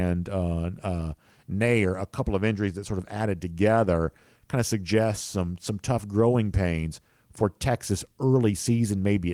and uh, uh, a couple of injuries that sort of added together kind of suggests some some tough growing pains for Texas early season, maybe